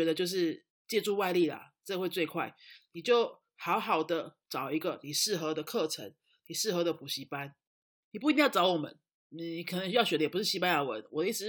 得就是借助外力啦，这会最快。你就好好的找一个你适合的课程，你适合的补习班，你不一定要找我们。你可能要学的也不是西班牙文，我的意思